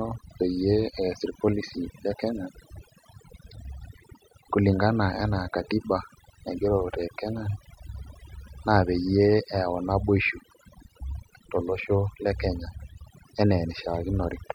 peyie ees irpolisi le Kenya kulingana enaa katiba naigero te Kenya naa peyie eyau naboisho tolosho le Kenya enaa enishiakinore.